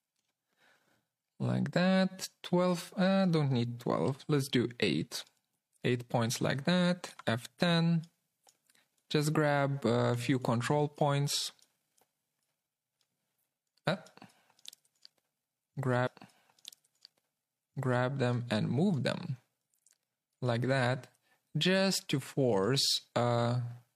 like that. 12, uh, don't need 12. Let's do 8. 8 points like that. F10. Just grab a few control points. Uh, grab them and move them like that just to force uh,